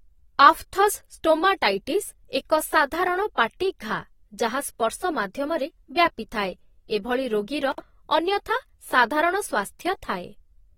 Aphthous stomatitis ଏକ ସାଧାରଣ ପାଟି ଘାଆ, ଯାହା ସ୍ପର୍ଶ ମାଧ୍ୟମରେ ବ୍ୟାପିଥାଏ, ଏ ଭଳି ରୋଗୀର ଅନ୍ୟଥା ସାଧାରଣ ସ୍ୱାସ୍ଥ୍ୟ ଥାଏ ।